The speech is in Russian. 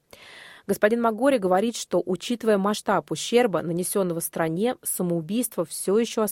Господин Магори говорит, что, учитывая масштаб ущерба, нанесенного стране, самоубийство все еще